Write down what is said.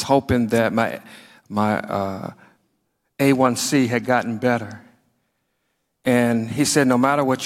hoping that my my uh, A1C had gotten better. And he said, "No matter what